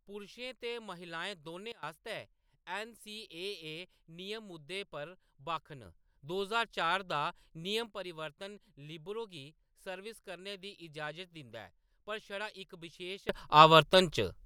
पुरशें ते महिलाएं दौनें आस्तै ऐन्न.सी.ए.ए. नियम इस मुद्दे पर बक्ख न; दो ज्हार चार दा इक नियम परिवर्तन लिबरो गी सर्विस करने दी इजाज़त दिंदा ऐ, पर छड़ा इक बशेश आवर्तन च।